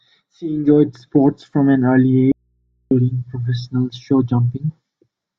She enjoyed sports from an early including professional showjumping.